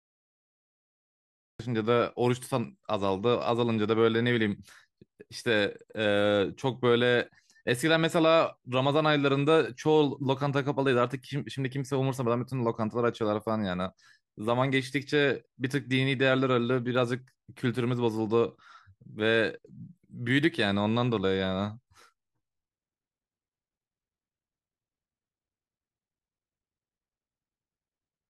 uzaklaşınca da oruç tutan azaldı. Azalınca da böyle ne bileyim işte e, çok böyle eskiden mesela Ramazan aylarında çoğu lokanta kapalıydı. Artık kim- şimdi kimse umursamadan bütün lokantalar açıyorlar falan yani. Zaman geçtikçe bir tık dini değerler öldü. Birazcık kültürümüz bozuldu ve büyüdük yani ondan dolayı yani.